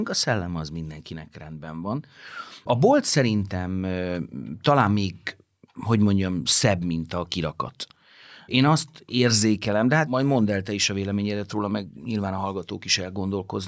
a szellem az mindenkinek rendben van. A bolt szerintem talán még hogy mondjam, szebb, mint a kirakat. Én azt érzékelem, de hát majd mondd el te is a véleményedet róla, meg nyilván a hallgatók is elgondolkoznak